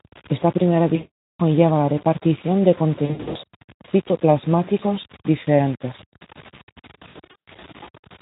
Esta primera conlleva la repartición de contenidos citoplasmáticos diferentes.